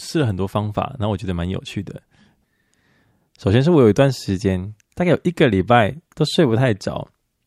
试了很多方法，然后我觉得蛮有趣的。首先是我有一段时间，大概有一个礼拜都睡不太着，